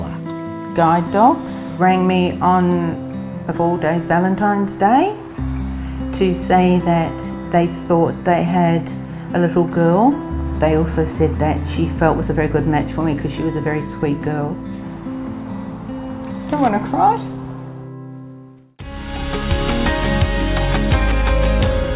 Guide dogs rang me on, of all days, Valentine's Day to say that they thought they had a little girl. They also said that she felt was a very good match for me because she was a very sweet girl. Don't want to cry.